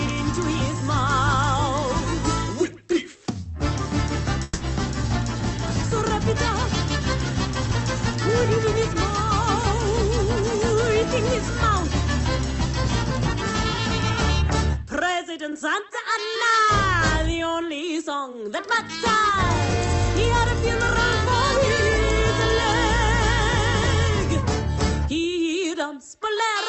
President Santa Anna, the only song that matters. He had a funeral for his leg. He danced bolero